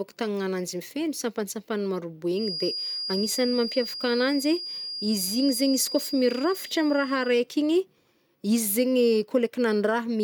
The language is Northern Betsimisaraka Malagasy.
bôka tangananjy feno sampantsapany maro boegny de anisany mampiavka ananjy e, izy igny zegny izy ko fa mirafitra amin'ny raha raiky igny izy zegny koa leky nandraha